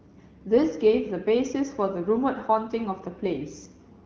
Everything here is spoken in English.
this gave the basis for the rumoured haunting of the place